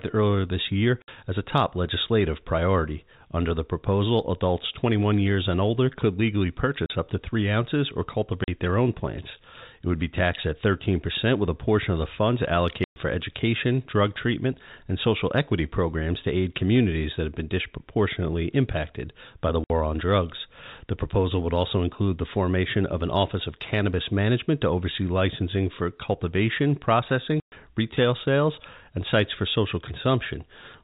earlier this year as a top legislative priority. Under the proposal, adults 21 years and older could legally purchase up to three ounces or cultivate their own plants. It would be taxed at 13%, with a portion of the funds allocated for education, drug treatment, and social equity programs to aid communities that have been disproportionately impacted by the war on drugs. The proposal would also include the formation of an Office of Cannabis Management to oversee licensing for cultivation, processing, retail sales, and sites for social consumption.